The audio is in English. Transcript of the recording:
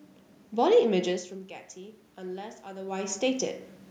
body images from Getty unless otherwise stated